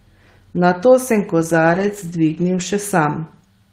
Nato sem kozarec dvignil še sam.